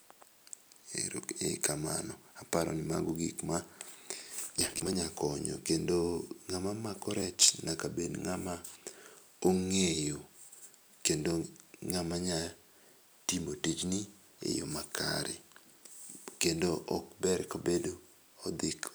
ero kamano aparo ni mago gikma gikmanyakonyo, kendo ng'ama mako rech nyaka bed ng'ama ong'eyo kendo ng'ama nya timo tijni e yo makare. Kendo ok ber kobedo